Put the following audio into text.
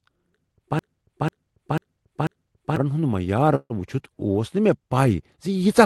پننہ تارن ہٕند معیار وچھِتھ اوس نہٕ مےٚ پَے زِ ییژاہ